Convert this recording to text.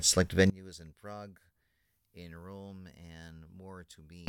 select venues in Prague, in Rome, and more to be